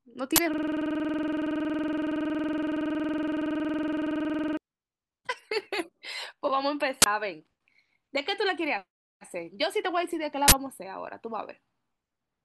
no tienes Pues vamos a empezar, ven. ¿De qué tú la querías hacer? Yo sí te voy a decir de qué la vamos a hacer ahora, tú vas a ver.